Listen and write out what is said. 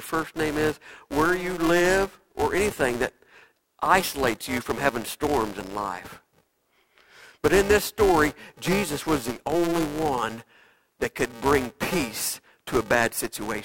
first name is, where you live, or anything that isolates you from having storms in life. But in this story, Jesus was the only one that could bring peace to a bad situation.